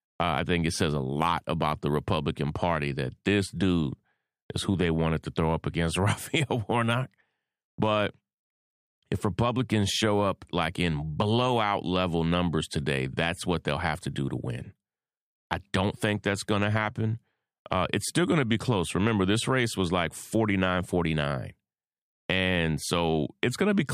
Uh, I think it says a lot about the Republican Party that this dude is who they wanted to throw up against Raphael Warnock. But if Republicans show up like in blowout level numbers today, that's what they'll have to do to win. I don't think that's going to happen. Uh, it's still going to be close. Remember, this race was like 49 49. And so it's going to be